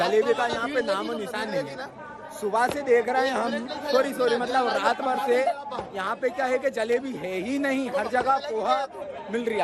जलेबी का यहाँ पे नामो निशान नहीं है सुबह से देख रहे हैं हम सॉरी सॉरी मतलब रात भर से यहाँ पे क्या है कि जलेबी है ही नहीं हर जगह पोहा मिल रहा